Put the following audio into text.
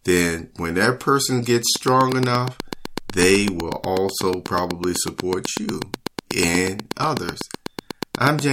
then when that person gets strong enough, they will also probably support you and others. I'm